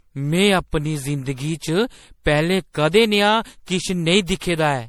में अपनी जिंदगी च पैह्‌लें कदें नेहा किश नेईं दिक्खे दा ऐ।